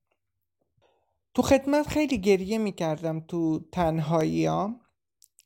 تو خدمت خیلی گریه میکردم تو تنهاییام